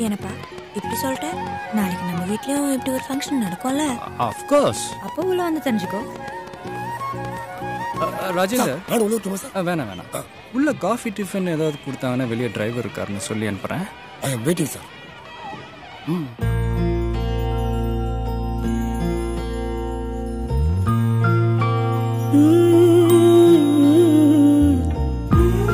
என்னப்பா இப்படி சொல்லிட்ட நாளைக்கு நம்ம வீட்லேயும் இப்படி ஒரு ஃபங்க்ஷன் நடக்கும்ல ஆஃப் கோர்ஸ் அப்போ உள்ள வந்து தெரிஞ்சுக்கோ ராஜேந்தர் வேணாம் வேணாம் உள்ள காஃபி டிஃபன் ஏதாவது கொடுத்தாங்கன்னா வெளியே டிரைவர் இருக்காருன்னு சொல்லி அனுப்புறேன் ஐ எம் வெயிட்டிங் சார் ம் Mm.